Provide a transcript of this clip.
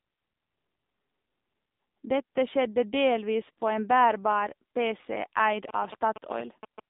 Dette skjedde delvis på en bærbar PC eid av Statoil.